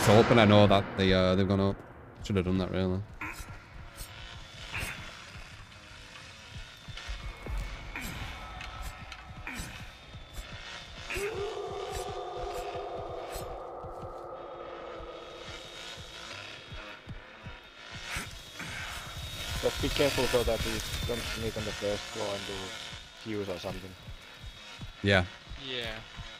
it's open, I know that they uh, they've gone up. Should have done that really. be careful so that we don't sneak on the first floor and do fuse or something. Yeah. Yeah.